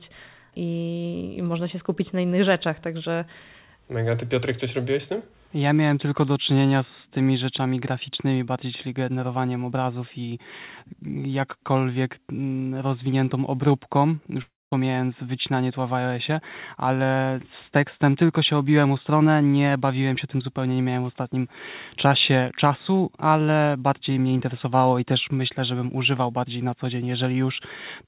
i, można się skupić na innych rzeczach, także... Mega, ty Piotrek coś robiłeś z tym? Ja miałem tylko do czynienia z tymi rzeczami graficznymi, bardziej czyli generowaniem obrazów i jakkolwiek mm, rozwiniętą obróbką, już pomijając wycinanie tła w iOSie, ale z tekstem tylko się obiłem o stronę, nie bawiłem się tym zupełnie, nie miałem w ostatnim czasie czasu, ale bardziej mnie interesowało i też myślę, żebym używał bardziej na co dzień, jeżeli już,